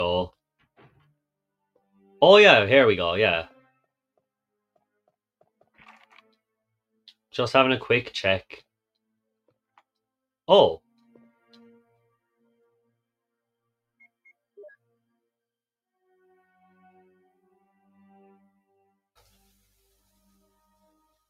go... Oh yeah, here we go, yeah. Just having a quick check. Oh.